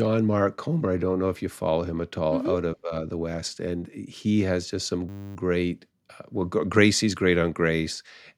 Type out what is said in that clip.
John Mark Comer. I don't know if you follow him at all Mm-hmm. out of uh, the West, and he has just some great. Uh, well, Gracie's great on grace,